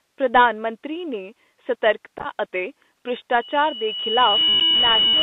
ਪ੍ਰਧਾਨ ਮੰਤਰੀ ਨੇ ਸਤਰਕਤਾ ਅਤੇ ਭ੍ਰਿਸ਼ਟਾਚਾਰ ਦੇ ਖ਼ਿਲਾਫ਼ ਨੈਸ਼ਨਲ